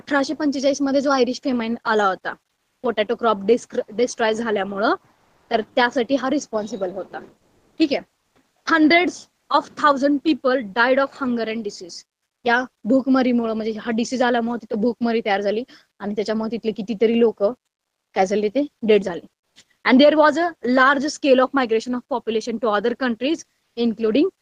अठराशे पंचेचाळीस मध्ये जो आयरिश फेमाईन आला होता पोटॅटो क्रॉप डिस्ट्रॉय झाल्यामुळं तर त्यासाठी हा रिस्पॉन्सिबल होता ठीक आहे hundred of thousand people died of hunger and disease या भूकमरीमुळं म्हणजे हा डिसीज आल्यामुळे तिथं भूकमरी तयार झाली आणि त्याच्यामुळे तिथले कितीतरी लोक काय झाले ते डेड झाले and there was a large scale of migration of population to other countries including